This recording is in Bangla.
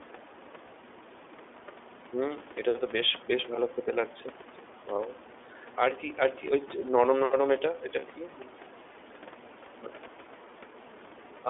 হুম এটা তো বেশ বেশ ভালো খেতে লাগছে বাহ আর কি আর কি ওই নরম নরম এটা এটা কি